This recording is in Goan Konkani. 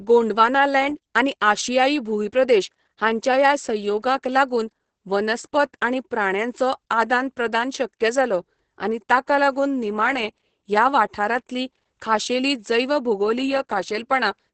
गोंडवानालँड आनी आशियाई भूंयप्रदेश हांच्या ह्या संयोगाक लागून वनस्पत आनी प्राण्यांचो आदान प्रदान शक्य जालो आनी ताका लागून निमाणें ह्या वाठारांतलीं खाशेलीं जैवभूगोलीय खाशेलपणां